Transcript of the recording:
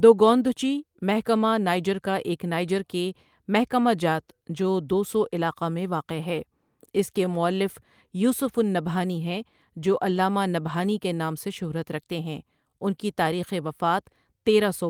Dogondoutchi محکمہ Niger کا ایک نائجر کے محکمہ جات جو دوسو علاقہ میں واقع ہے اس کے مؤلف يوسف النبہانی ہیں جو علامہ نبہانی کے نام سے شہرت رکھتے ہیں ان کی تاریخ وفات تیرہ